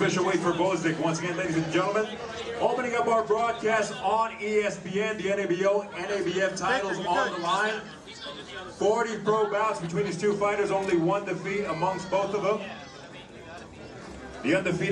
official weight for Gvozdyk. Once again, ladies and gentlemen, opening up our broadcast on ESPN, the NABO, NABF titles on the line. 40 pro bouts between these two fighters, only one defeat amongst both of them. The undefeated